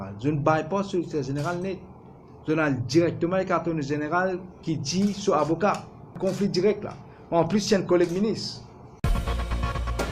Je ne baille pas sur le secrétaire général net. Je n'ai directement le carton général qui dit sur avocat. Conflit direct là. En plus, c'est un collègue ministre.